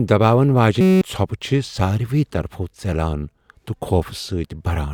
دباون واجینۍ ژھۄپہٕ چھِےٚ ساروٕے طرفو ژیلان ، تہ خوفہٕ سٕتۍ بران